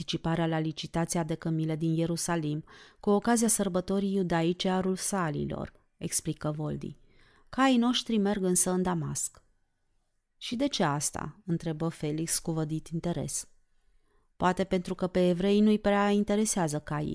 participarea la licitația de cămile din Ierusalim, cu ocazia sărbătorii iudaice a rusalilor, explică Voldi. Caii noștri merg însă în Damasc. Și de ce asta? întrebă Felix cu vădit interes. Poate pentru că pe evrei nu-i prea interesează caii,